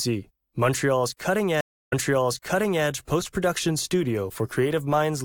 Z, Montreal's cutting edge post production studio for creative minds